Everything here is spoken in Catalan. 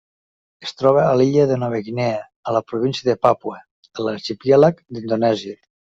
Es troba a l'illa de Nova Guinea, a la provincial de Papua, a l'arxipèlag d'Indonèsia.